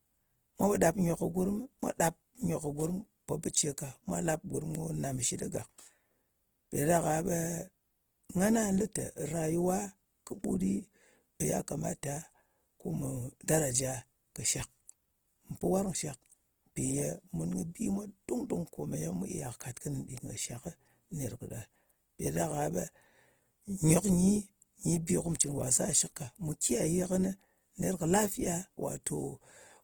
Mwa pò ɗap kɨ nyok kɨ gurm. Mwa ɗap nyok kɨ gurm pò bɨ ce ka. Mwa lap gurm ko namshit ɗɨ gàk. Mpì ɗa ɗak-a ɓe ngan lɨ tē rayuwa kɨɓut ɗi, ɓe ya kamata ko mù daraja kɨ shàk. Mu pɨ warng nshàk, mpì ye mun kɨ bi mwa dung-dung kò ye mu iya kat kɨnɨ dɨr shak ner kɨ ɗa. Mpì ɗa ɗak-a ɓe nyok nyi bi kùm cɨn wasa shɨk ka. Mù kiyaye kɨnɨ ner kɨ lafiya, wato